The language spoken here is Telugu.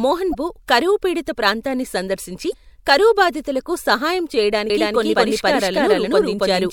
మోహన్ బాబు కరువు పీడిత ప్రాంతాన్ని సందర్శించి, కరువు బాధితులకు సహాయం చేయడానికి కొన్ని పరిష్కారాలను రూపొందించారు.